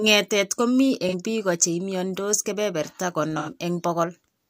Ng'etet komi eng' biko che imiandos kebertab konom eng' bokol.